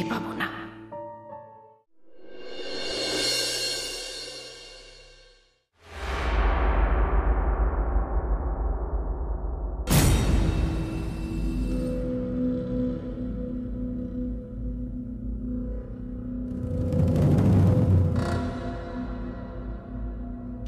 পাবো